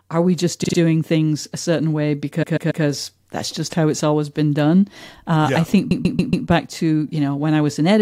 are we just doing things a certain way because that's just how it's always been done? Uh, yeah. I think back to, you know, when I was an